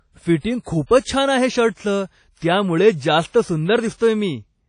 Fitting खूपच छान आहे शर्टचं. त्यामुळे जास्त सुंदर दिसतोय मी.